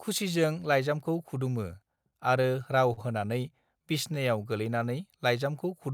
खुसिजों लाइजामखौ खुदुमो आरो राव होनानै बिसनायाव गोलैनानै लाइजामखौ